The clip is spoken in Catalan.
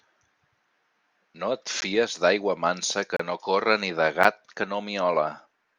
No et fies d'aigua mansa que no corre ni de gat que no miola.